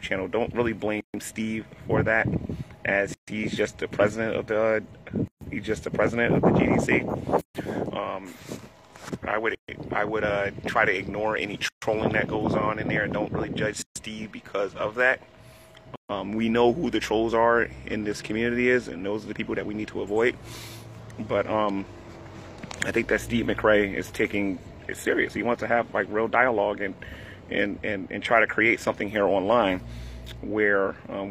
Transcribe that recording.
channel, don't really blame Steve for that, as he's just the president of the he's just the president of the GDC. Um, I would I would uh, try to ignore any trolling that goes on in there, and don't really judge Steve because of that. Um, we know who the trolls are in this community is, and those are the people that we need to avoid. But um, I think that Steve McRae is taking it serious. He wants to have like real dialogue and and, and, and try to create something here online where um,